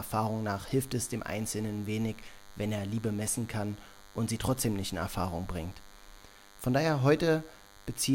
Erfahrung nach hilft es dem Einzelnen wenig, wenn er Liebe messen kann und sie trotzdem nicht in Erfahrung bringt. Von daher heute beziehe